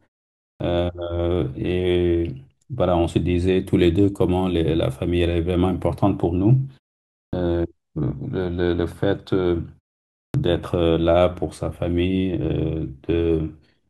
Euh, euh, et voilà, on se disait tous les deux comment les- la famille elle est vraiment importante pour nous. Euh, le, le- le fait euh, d'être euh, là pour sa famille, euh, de,